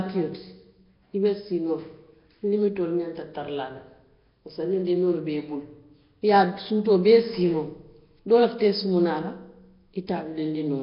ineeri